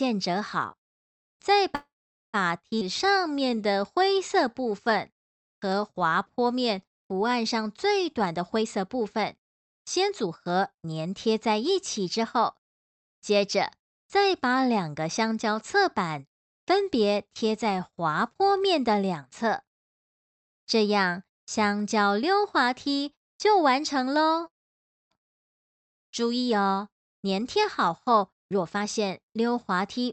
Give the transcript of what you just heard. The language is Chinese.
线折好，再把梯上面的灰色部分和滑坡面图案上最短的灰色部分先组合粘贴在一起之后，接着再把两个香蕉侧板分别贴在滑坡面的两侧。这样，香蕉溜滑梯就完成喽。注意哦，粘贴好后，若发现溜滑梯